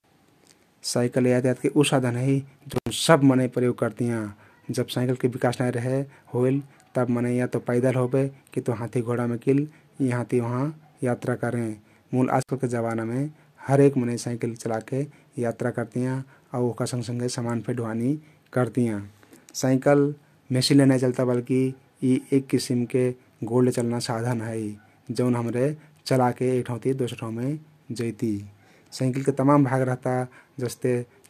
साईकल यातायातके उ सधन हइ सब मनै प्रयोग करतियाँ । जब साईकलके बिकास नाई रहे होइल तब मनै या ते पैदल होबे कि तो हाँथी घोडामे केल यहाँति वहाँ यात्रे करें । मुल आजकलके जमानामे हरक मनै साईकिल चलाके यात्रा करतियाँ आउ वहका सँघसँघे समान फे ढिुवानी करतियाँ । साईकल मेसिनले नाई चल्ता बल्कि यी एक किसिमके गोडले चल्ना साधन हइ जउन हम्रे चलाके एक ठाउँति दोसर ठाउँमे जैती । साईकिलके तमान भाग रहता । जस्ते